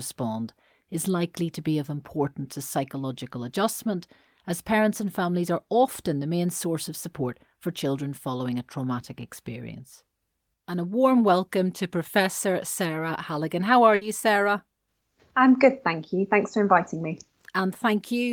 respond, is likely to be of importance to psychological adjustment, as parents and families are often the main source of support for children following a traumatic experience. And a warm welcome to Professor Sarah Halligan. How are you, Sarah? I'm good, thank you. Thanks for inviting me. And thank you